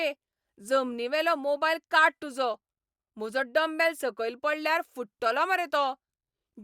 रे, जमनीवेलो मोबायल काड तुजो, म्हजो डंबेल सकयल पडल्यार फुट्टलो मरे तो.